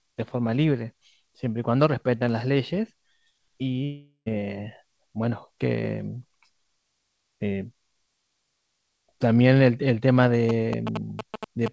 de forma libre, siempre y cuando respetan las leyes y, eh, bueno, que eh, También el, el tema de, mm, de